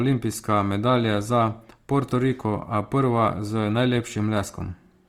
olimpijska medalja za Portoriko, a prva z najlepšim leskom.